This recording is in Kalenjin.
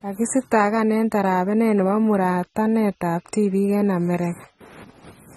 Kakistaakan en tarabenet nebo muratanetab tibiik en Amerika